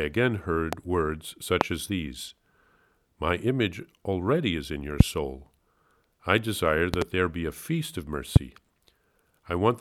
again heard words such as these My image already is in your soul. I desire that there be a feast of mercy. I want